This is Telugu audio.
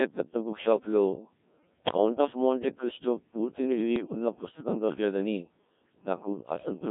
పెద్ద బుక్ షాపులో "కౌంట్ ఆఫ్ మోంటే క్రిస్టో" పూర్తి నిడివి ఉన్న పుస్తకం దొరకలేదని నాకు అసంతృప్తిగా